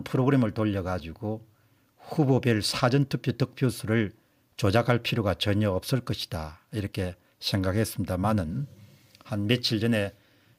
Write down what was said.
프로그램을 돌려가지고 후보별 사전투표 득표수를 조작할 필요가 전혀 없을 것이다 이렇게 생각했습니다만은 한 며칠 전에